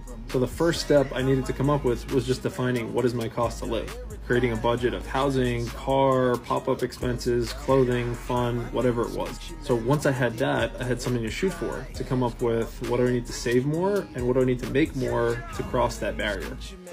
So the first step I needed to come up with was just defining what is my cost to live creating a budget of housing, car, pop up expenses, clothing, fun, whatever it was. So once I had that, I had something to shoot for to come up with what do I need to save more and what do I need to make more to cross that barrier. So